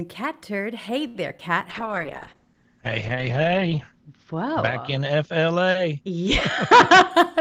Catturd. Hey there, Cat. How are ya? Hey, hey, hey. Wow. Back in FLA. Yeah.